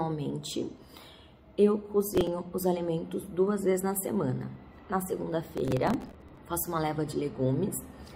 Normalmente, eu cozinho os alimentos duas vezes na semana. Na segunda-feira, faço uma leva de legumes.